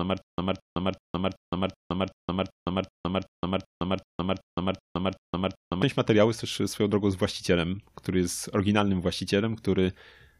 Część materiału jest też swoją drogą z właścicielem, który jest oryginalnym właścicielem, który